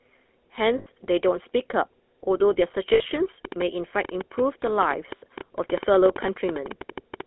hence they don't speak up although their suggestions may in fact improve the lives of their fellow countrymen